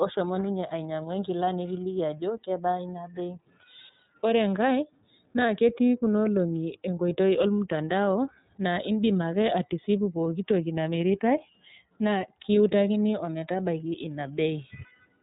oshomo ninye ainyang'u enkila nekiliki ajo, kebaa Ina bei, ore enkai naa ketii Kuna olong'i enkoitoi olmutandao naa indim ake atisipu pookitoki namirtai naa kiutakini ometabaiki Ina bei.